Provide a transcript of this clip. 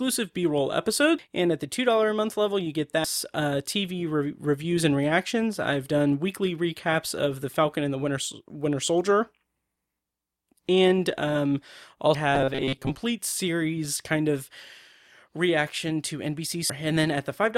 exclusive b-roll episodes and at the $2 a month level you get that plus uh, tv re- reviews and reactions i've done weekly recaps of the falcon and the winter, winter soldier and um, also, have a complete series kind of reaction to NBC And then at the $5